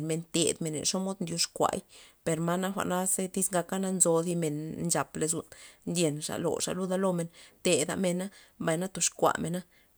ndyenmen tedmen len xomod ndyoxkuay per ma na jwa'na ze tyz ngaka nzo zi men chap lozon ndyenxa loxey luda lomen tedamena, mbay na toxkuamena